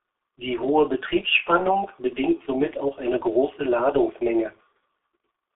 Die hohe Betriebsspannung bedingt somit auch eine große Ladungsmenge.